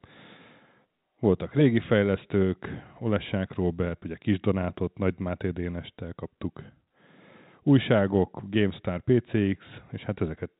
Voltak régi fejlesztők, Olesák Robert, ugye Kis Donátot, Nagy Máté Dénestel kaptuk, újságok, GameStar PCX, és hát ezeket